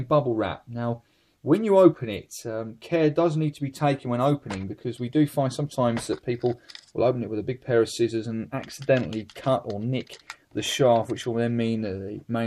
bubble wrap. Now when you open it, um, care does need to be taken when opening because we do find sometimes that people will open it with a big pair of scissors and accidentally cut or nick the shaft, which will then mean that it may